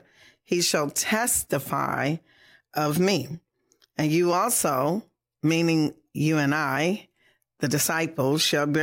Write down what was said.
he shall testify of me. And you also, meaning you and I, the disciples, shall bear